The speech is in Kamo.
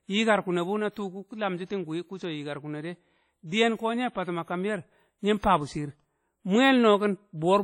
Nyikar kune bu na tu ku le shi ku so ting yinar kune de, diyen ko nye fatum a kam yer, nyim faa bu shiir, wmiyel no kin buwor